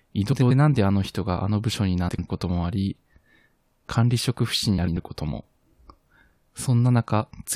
移動でなんであの人があの部署になんてこともあり、管理職不死になることも。そんな中、